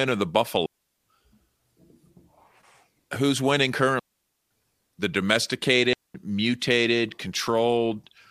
or the buffalo? Who's winning currently? The domesticated, mutated, controlled.